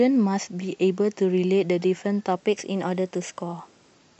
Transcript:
must be able to relate the different topics in order to score